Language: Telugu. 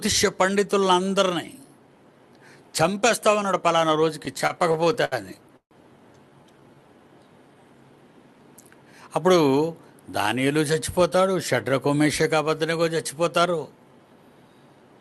జ్యోతిష్య పండితులందరినీ చంపేస్తామన్నాడు పలానా రోజుకి చెప్పకపోతే అని అప్పుడు దానియులు చచ్చిపోతాడు షడ్రకోమేషక అబద్ధనిగో చచ్చిపోతారు